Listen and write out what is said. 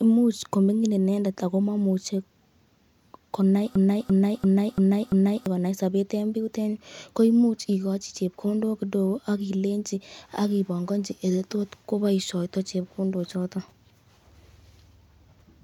imuch komong'in inendet ak ko momuche konai ko naii sobet en bii yutet, koimuch ikochi chepkondok kidogo ak ilenchi ak ibong'onchi eleetot kwokoboishoito chepkondochoton.